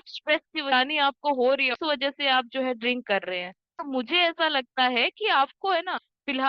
stress की वजह परेशानी आपको हो रही है वजह से आप जो है ड्रिंक कर रहे हैं तो मुझे ऐसा लगता है कि आपको है ना फिलहाल